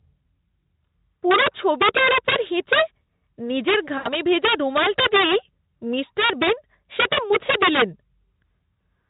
পুরো ছবিটার ওপর হেঁচে নিজের ঘামে ভেজা রুমালটা দিয়েই মিস্টার বিন সেটা মুছে দিলেন।